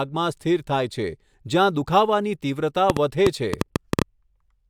ભાગમાં સ્થિર થાય છે, જ્યાં દુખાવાની તીવ્રતા વધે છે.